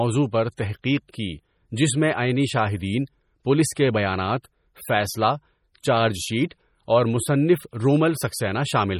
موضوع پر تحقیق کی جس میں عینی شاہدین، پولیس کے بیانات، فیصلہ، چارج شیٹ اور مصنف رومل سکسینہ شامل